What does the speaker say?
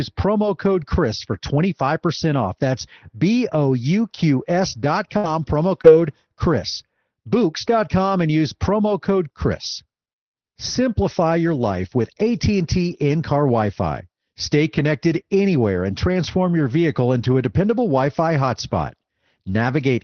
promo code Chris for 25% off. That's B O U Q S.com, promo code Chris. Bouqs.com and use promo code Chris. Simplify your life with AT&T in-car Wi-Fi. Stay connected anywhere and transform your vehicle into a dependable Wi-Fi hotspot. Navigate